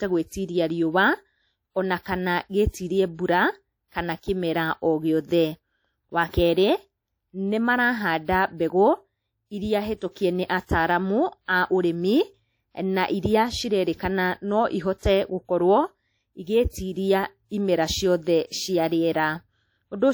gũĩtiria riũa ona kana gĩtirie mbura, kana kĩmera o gĩothe. Wa kerĩ, nĩ marahanda mbegũ iria hetũkie nĩ ataaramu a ũrĩmi na iria cirerĩkana no ihote gũkorwo igĩtiria imera ciothe cia rĩera. Ũndũ